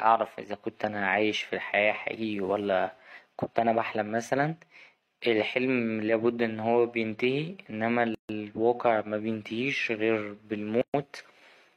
أعرف إذا كنت أنا عايش في حياة حقيقي ولا كنت أنا بحلم مثلا الحلم لابد إن هو بينتهي إنما الواقع مبينتهيش غير بالموت